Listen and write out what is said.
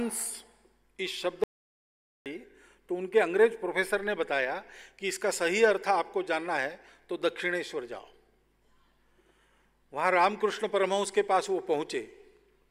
इस शब्द चली तो उनके अंग्रेज प्रोफेसर ने बताया कि इसका सही अर्थ आपको जानना है तो दक्षिणेश्वर जाओ वहां रामकृष्ण परमहंस के पास वो पहुंचे